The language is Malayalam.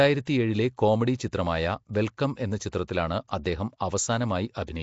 രണ്ടായിരത്തിയേഴിലെ കോമഡി ചിത്രമായ വെൽക്കം എന്ന ചിത്രത്തിലാണ് അദ്ദേഹം അവസാനമായി